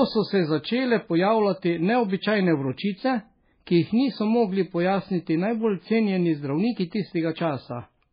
so se začele pojavljati neobičajne vročice, ki jih niso mogli pojasniti najbolj cenjeni zdravniki tistega časa.